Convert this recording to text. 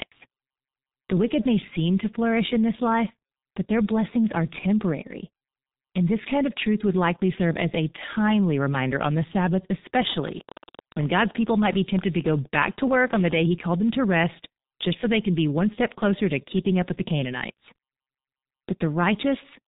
wise. The wicked may seem to flourish in this life, but their blessings are temporary. And this kind of truth would likely serve as a timely reminder on the Sabbath, especially when God's people might be tempted to go back to work on the day He called them to rest, just so they can be one step closer to keeping up with the Canaanites. But the righteous